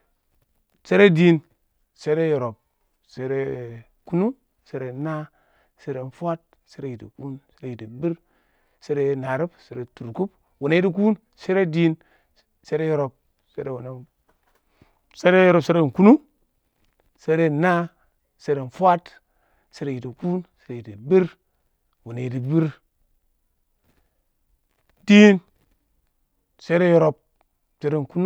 shɪdo dɪɪn sheren naa sheren fwaadi shɛrɛ dɪɪn shɛrɛ yɪrɪb sheran kʊnʊng sheran haa sheran fwas sheran yidi kuun shɪdo yidi biir shɪdo nrib shɪdo tʊrkʊb wena yidi kuum shɪdo dɪɪn shɛrɛ yɪrɪb shera yidi kuun shɪdo dɪɪn shɛrɛ yɪrɪb shera wena shɛrɛ yɪrɪb sharan kʊnʊng sheran na'a shɛrɛ ɪn fwaad shɛrɛ yidi kuun shɛrɛ yidi bɪr shara narɪb, shara tʊrkʊb, wanɛ yidi biir, shɛrɛ dɪɪn shara yɪrɪb sheren kʊnʊng